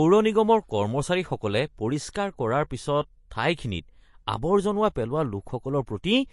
পৌৰনিগমৰ কৰ্মচাৰীসকলে পৰিষ্কাৰ কৰাৰ পিছত ঠাইখিনিত আৱৰ্জনা পেলোৱা লোকসকলৰ প্ৰতি